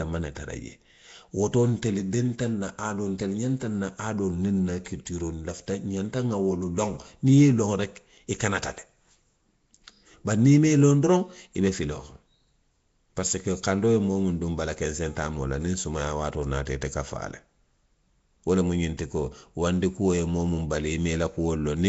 danmaŋ ne tara jee. Woto ntelu denta nna aadoolu la le, ntelu ňanta nna aadoolu niŋ nna kilitiiroo, nlafita, ňanta nŋa wolu loŋ, niŋ nŋa wolu loŋ. niŋ i ye i loŋ reki, i kanata le. Bari niŋ i maŋ i loŋ doroŋ. i be filoo kono. Parisiko kandoo ye moo muŋ duŋ balakenseŋ taamoo la niŋ sumayaa waatoo naata ite ka faa le. Wo le mu ňinti ko. wandi kuo ye moo muŋ bali, i maŋ i la kuolu loŋ. niŋ